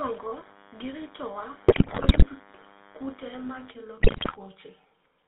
giritowa kik wayud kute makelo tuoche.